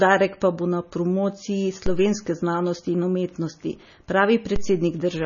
poudarek pa bo na promociji slovenske znanosti in umetnosti, pravi predsednik